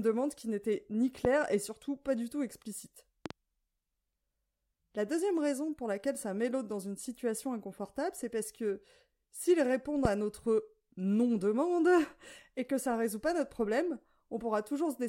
demande qui n'était ni claire et surtout pas du tout explicite. La deuxième raison pour laquelle ça met l'autre dans une situation inconfortable, c'est parce que s'il répond à notre non-demande et que ça résout pas notre problème, on pourra toujours se